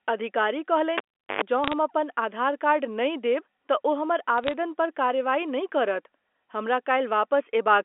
अधिकारी कहलनि जौं हम अपन आधार कार्ड नहि देब तऽ ओ हमर आवेदन पर कार्रवाई नहि करत। हमरा काल्हि वापस अएबाक